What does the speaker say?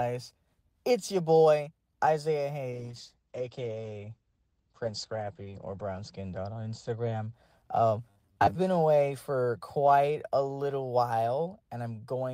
guys? It's your boy, Isaiah Hayes, aka Prince Scrappy or Brownskin Dot on Instagram. Um, I've been away for quite a little while, and I'm going